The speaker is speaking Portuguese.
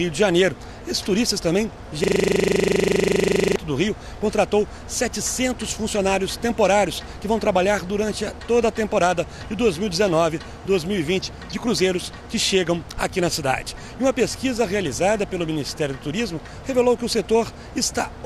Rio de Janeiro. Esses turistas também geram Porto do Rio contratou 700 funcionários temporários que vão trabalhar durante toda a temporada de 2019-2020 de cruzeiros que chegam aqui na cidade. E uma pesquisa realizada pelo Ministério do Turismo revelou que o setor está